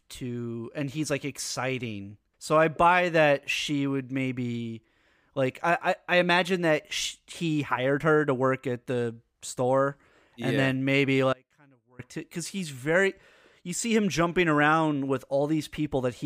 to and he's like exciting. So I buy that she would maybe like I I, I imagine that she, he hired her to work at the store and yeah. then maybe like worked it cuz he's very you see him jumping around with all these people that he